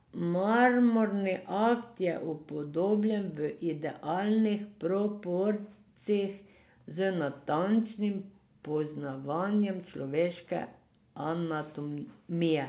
Marmorni akt je upodobljen v idealnih proporcih z natančnim poznavanjem človeške anatomije.